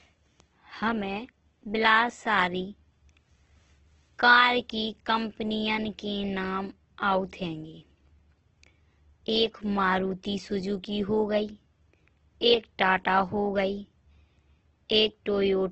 हमे बिला्टसरी कार की कम्पनियन के नाम आऔठ हैंगे। एक मारुति सुजुकी हो गई एक टाटा हो गई। एक टोयोटा